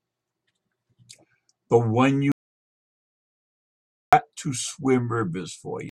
The one you got to swim rivers for you!